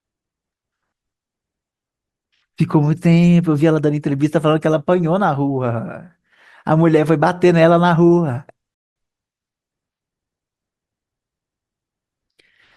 Ficou muito tempo, eu vi ela dando entrevista falando que ela apanhou na rua. A mulher foi bater nela na rua.